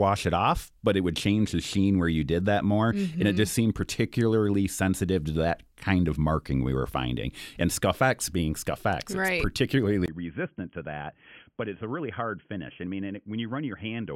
wash it off, but it would change the sheen where you did that more. Mm-hmm. And it mm-hmm. just seemed particularly sensitive to that kind of marking we were finding. And ScuffX being ScuffX, right. it's particularly resistant to that, but it's a really hard finish. I mean, and it, when you run your hand